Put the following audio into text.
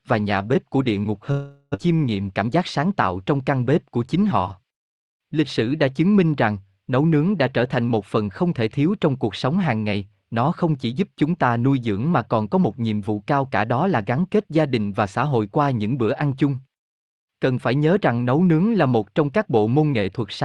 và nhà bếp của địa ngục chiêm nghiệm cảm giác sáng tạo trong căn bếp của chính họ. Lịch sử đã chứng minh rằng, nấu nướng đã trở thành một phần không thể thiếu trong cuộc sống hàng ngày, nó không chỉ giúp chúng ta nuôi dưỡng mà còn có một nhiệm vụ cao cả đó là gắn kết gia đình và xã hội qua những bữa ăn chung. Cần phải nhớ rằng nấu nướng là một trong các bộ môn nghệ thuật sáng